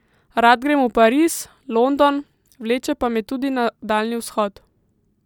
Rad grem v Pariz, London, vleče pa me tudi na Daljni vzhod.